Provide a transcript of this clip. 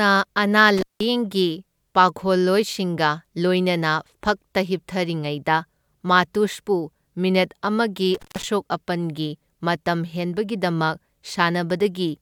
ꯑꯅꯥ ꯂꯥꯢꯌꯦꯡꯒꯤ ꯄꯥꯈꯣꯜꯂꯣꯏꯁꯤꯡꯒ ꯂꯣꯏꯅꯅ ꯐꯛꯇ ꯍꯤꯞꯊꯔꯤꯉꯩꯗ, ꯃꯥꯇꯨꯁꯄꯨ ꯃꯤꯅꯤꯠ ꯑꯃꯒꯤ ꯑꯁꯣꯛ ꯑꯄꯟꯒꯤ ꯃꯇꯝ ꯍꯦꯟꯕꯒꯤꯗꯃꯛ ꯁꯥꯟꯅꯕꯗꯒꯤ